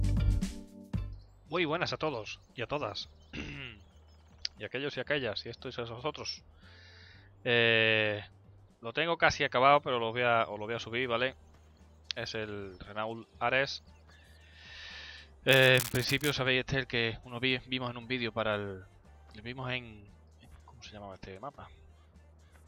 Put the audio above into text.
Muy buenas a todos y a todas. y a aquellos y aquellas, y estos y a vosotros. Eh, lo tengo casi acabado, pero lo voy a, os lo voy a subir, ¿vale? Es el Renault Ares. Eh, en principio, sabéis, este el que uno vi, vimos en un vídeo para el... Lo vimos en... ¿Cómo se llamaba este mapa?